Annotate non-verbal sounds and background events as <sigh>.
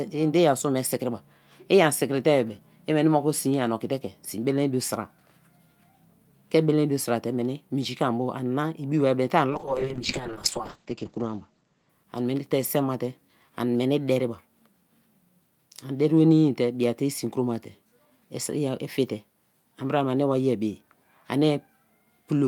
me, aru sun me sikri ba, i am sikrite bebe, imeni moku sin a oki te ke sin bele bio sra, ke bele bu sra te minji ke ani minji te ani i bi bai, mie te ani lo ko bai bo minji ke ani sua te ke kro, an meni dere ma, an dere <unintelligible> i fite an bra me ani wa ye bei ye, ani pulo